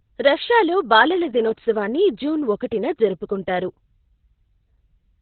రష్యాలో బాలల దినోత్సవాన్ని జూన్ ఒకటిన జరుపుకుంటారు.